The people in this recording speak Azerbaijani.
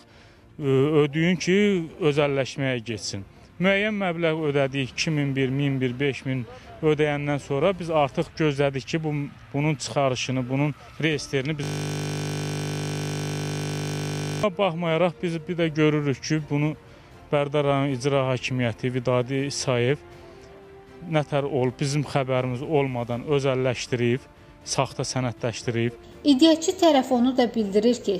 ödüyün ki, özəlləşməyə getsin müəyyən məbləğ ödədik, 2001, 1001, 5000 ödəyəndən sonra biz artıq gözlədik ki, bu, bunun çıxarışını, bunun reyesterni bizə Buna baxmayaraq biz bir də görürük ki, bunu Bərdə rayon icra hakimiyyəti Vidadi İsayev nətər olub, bizim xəbərimiz olmadan özəlləşdirib saxta sənədləşdirib. İddiaçı tərəf onu da bildirir ki,